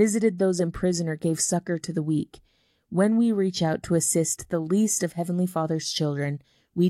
visited those in prison, or gave succor to the weak. When we reach out to assist the least of Heavenly Father's children, we